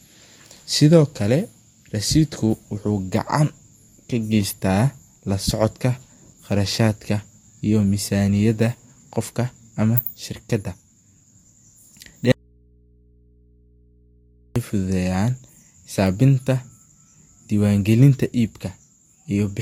sido kale rasiidku wuxuu gacan ka geesta la socodka qarashadka iyo mizaniyada qofka ama shirkada, fududeyan xisaabinta diiban galinta iibka iyo